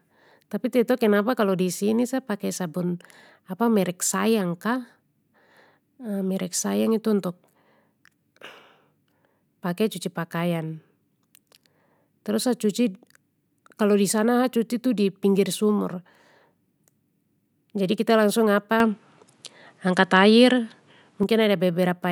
tapi tida tahu kenapa kalo disini sa pake sabun merek sayang kah, merek sayang itu untuk, pake cuci pakaian, terus sa cuci, kalau disana ha cuci tu di pinggr sumur. Jadi kita langsung angkat air, mungkin ada beberapa